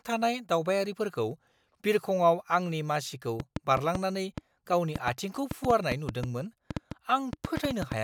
थानाय दावबायारिखौ बिरखंआव आंनि मासिखौ बारलांनानै गावनि आथिंखौ फुवारनाय नुदोंमोन, आं फोथायनो